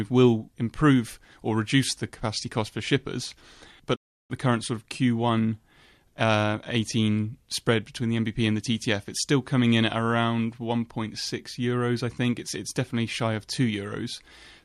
will improve or reduce the capacity cost for shippers. But the current sort of Q1 uh, 18 spread between the NBP and the TTF, it's still coming in at around 1.6 euros. I think it's it's definitely shy of two euros.